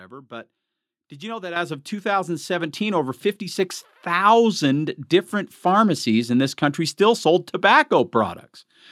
whatever. But did you know that as of 2017, over 56,000 different pharmacies in this country still sold tobacco products?